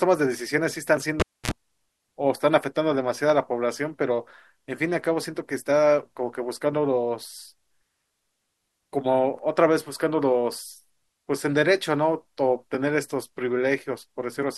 tomas de decisiones sí están siendo o están afectando demasiado a la población, pero en fin y al cabo siento que está como que buscando los, como otra vez buscando los, pues en derecho, ¿no? To- Obtener estos privilegios, por decirlo así,